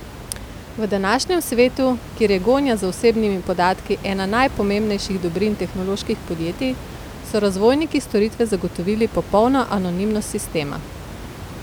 V današnjem svetu, kjer je gonja za osebnimi podatki ena najpomembnejših dobrin tehnoloških podjetij, so razvojniki storitve zagotovili popolno anonimnost sistema.